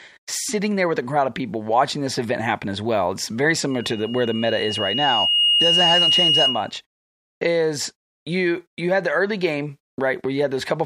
sitting there with a crowd of people watching this event happen as well. It's very similar to the, where the meta is right now. Doesn't hasn't changed that much. Is you you had the early game right where you had those couple